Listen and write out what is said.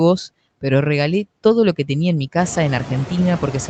pero regalé todo lo que tenía en mi casa en Argentina porque